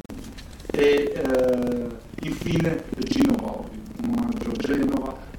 noi. E eh, infine Gino Paoli, un omaggio a Genova